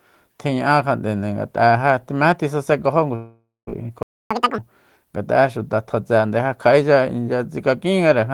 tjiña'a kjat'ende ngat'a mejá tisasenkajó kui kjuakitakúun ngat'a ja xuta tjatse ja kja'echa inchya tsikakíngare